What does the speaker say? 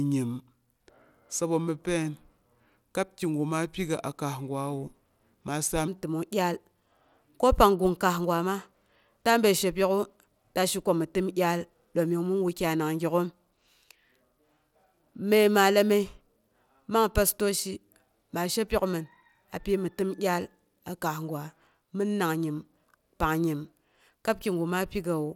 nyim. Sabo mi pain kab kigu ma piga a kaas gwama, ta bəri shepyok'u ko ta ke ko mi təm dyaal, domin mon wukyainang gyak'oom, məi mallaməi man pastoci, ma shepyou min apyi ti mi təm dyaal. kaas gwa min nang nyim pang nyim, kab kigu ma pigawu